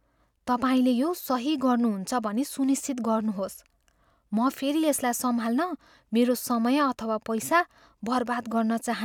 तपाईँले यो सही गर्नुहुन्छ भनी सुनिश्चित गर्नुहोस्। म फेरि यसलाई सम्हाल्न मेरो समय अथवा पैसा बर्बाद गर्न